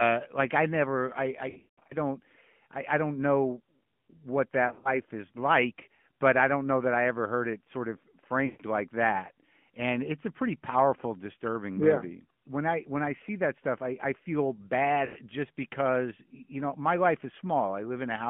like I never, I, I, you know, I don't, I, I don't know what that life is like, but I don't know that I ever heard it sort of framed like that. And it's a pretty powerful, disturbing movie. Yeah. When I when I see that stuff, I, I feel bad just because you know my life is small. I live in a